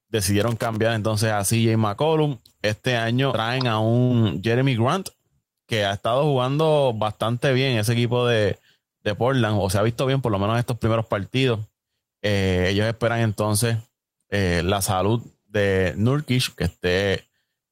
decidieron cambiar entonces a CJ McCollum. Este año traen a un Jeremy Grant que ha estado jugando bastante bien ese equipo de, Portland, o se ha visto bien por lo menos en estos primeros partidos. Eh, ellos esperan entonces eh, la salud de Nurkic, que esté,